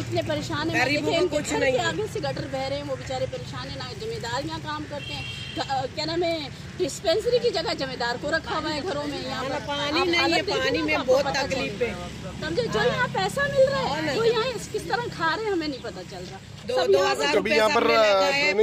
इतने परेशान है कुछ नहीं आगे से गटर बह रहे हैं वो बेचारे परेशान है ना जिम्मेदार यहाँ काम करते हैं क्या नाम है डिस्पेंसरी की जगह जमींदार को रखा हुआ है घरों में यहाँ पानी नहीं है पानी में बहुत तकलीफ है समझे जो यहाँ पैसा मिल रहा है हाँ तरह खा रहे हैं हमें नहीं पता चल रहा दो दो कभी यहाँ पर